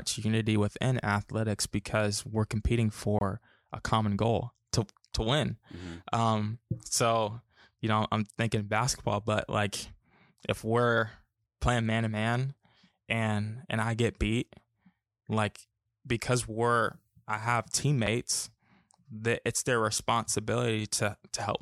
much unity within athletics because we're competing for a common goal to to win. Mm-hmm. Um, so you know, I'm thinking basketball, but like if we're playing man to man and and I get beat, like because we're I have teammates that it's their responsibility to to help